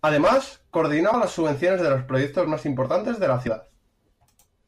Además, coordinaba las subvenciones de los proyectos más importantes de la ciudad.